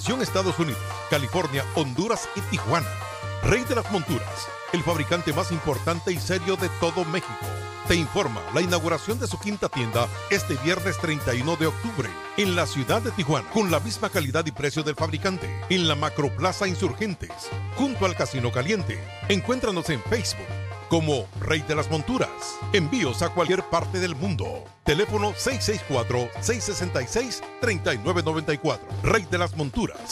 Estados Unidos, California, Honduras y Tijuana. Rey de las Monturas, el fabricante más importante y serio de todo México. Te informa la inauguración de su quinta tienda este viernes 31 de octubre en la ciudad de Tijuana, con la misma calidad y precio del fabricante, en la Macroplaza Insurgentes, junto al Casino Caliente. Encuéntranos en Facebook como Rey de las Monturas. Envíos a cualquier parte del mundo. Teléfono 664-666-3994. Rey de las Monturas.